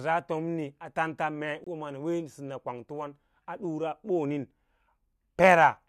kəsas tomei tants meí ûwâ nə nɛsə kwangto a ɗura ɓoranin peera